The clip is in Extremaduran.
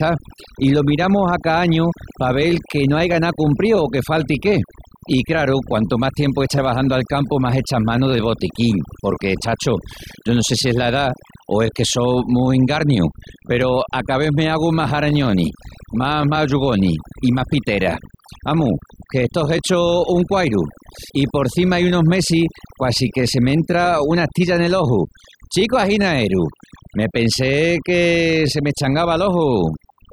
está, i lo miramus a ca añu pa vel que no aiga ná cumpríu o que falti qué. I craru, quantu más tiempu echas trebajandu al campu más echas manu del botiquín porque, chacho, yo no sé si es la edá o es que só mu ingarniu, peru a ca vés me hagu más arañonis, mas mallugonis i más piteras. Amus, que estó hechu un quairu. I porcima ai unus mesis quasi que se m'entra una estilla nel oju. Chicu aginaeru! Me pensé que se m'eschangava l'oju!